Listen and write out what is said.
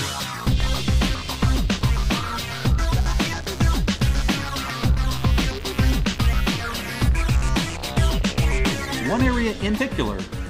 One area in particular